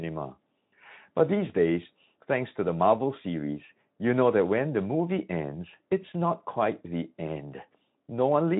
cinema. But these days, thanks to the Marvel series, you know that when the movie ends, it's not quite the end. No one